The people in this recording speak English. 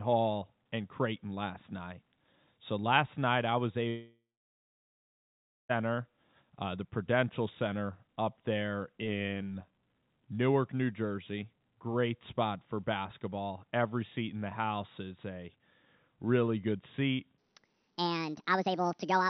Hall and Creighton last night. So last night I was able center, uh, the Prudential Center up there in Newark, New Jersey. Great spot for basketball. Every seat in the house is a really good seat. And I was able to go up